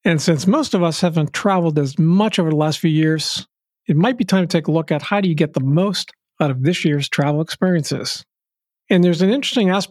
And since most of us haven't traveled as much over the last few years, it might be time to take a look at how do you get the most out of this year's travel experiences. And there's an interesting aspect